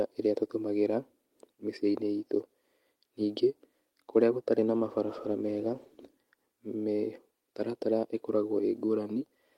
ĩrĩa tũtũmagĩra mĩciĩ-inĩ itũ. Ningĩ, kũrĩa gũtarĩ na mabarabara mega, mĩtaratara ĩkoragwo ĩ ngũrani,